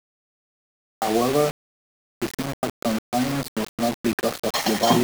However, his impact on science was not because of the value